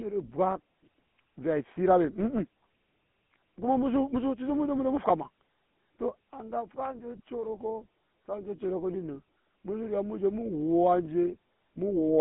onet vɛɛ afira be kumamu su cu cu emuda emude fwama to anga fwa anje corokɔ olin nan, musu ya emu te emu wua a enje emu